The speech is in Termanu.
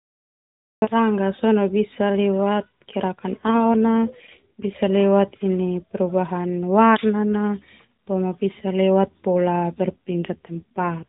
serangga sona bisa lewat gerakan aona, bisa lewat ini perubahan warna na, boma bisa lewat pola berpindah tempatnya,